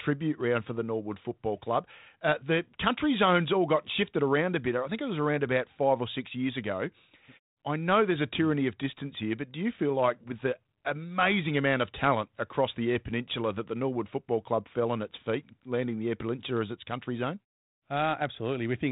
Tribute Round for the Norwood Football Club. Uh, the country zones all got shifted around a bit. I think it was around about five or six years ago. I know there's a tyranny of distance here, but do you feel like with the amazing amount of talent across the Eyre Peninsula that the Norwood Football Club fell on its feet, landing the Eyre Peninsula as its country zone? Uh, absolutely. We think